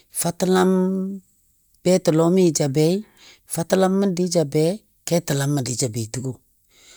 Fatəlam betəlɔmi ja bei, fatəlam məndi ja be, ketəlam məndi ja be təgɔ.